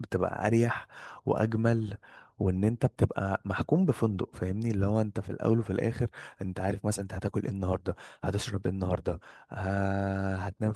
بتبقى أريح وأجمل وإن أنت بتبقى محكوم بفندق فاهمني اللي هو أنت في الأول وفي الآخر أنت عارف مثلا أنت هتاكل إيه النهاردة هتشرب إيه النهاردة آه هتنام